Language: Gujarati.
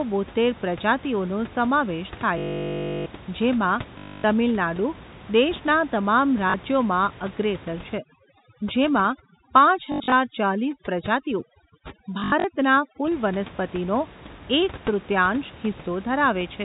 બોત્તેર પ્રજાતિઓનો સમાવેશ થાય જેમાં તમિલનાડુ દેશના તમામ રાજ્યોમાં અગ્રેસર છે, જેમાં પાંચ હજાર ચાલીસ પ્રજાતિઓ ભારતના કુલ વનસ્પતિનો એક તૃતિયાંશ હિસ્સો ધરાવે છે.